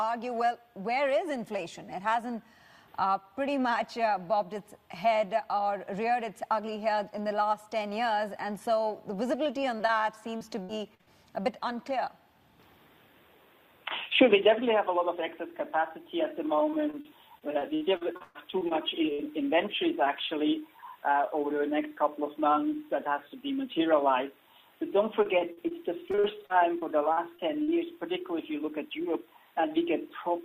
argue, well, where is inflation? It hasn't uh, pretty much uh, bobbed its head or reared its ugly head in the last 10 years. And so the visibility on that seems to be a bit unclear. Sure, we definitely have a lot of excess capacity at the moment. Uh, we still have too much in inventories actually uh, over the next couple of months that has to be materialized. But don't forget, it's the first time for the last 10 years, particularly if you look at Europe, and we get proper